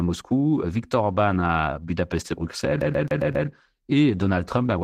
Moscou, Viktor Orban à Budapest et Bruxelles, et Donald Trump à